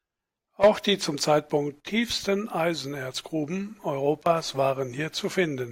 Auch die zum Zeitpunkt tiefsten Eisenerzgruben Europas waren hier zu finden.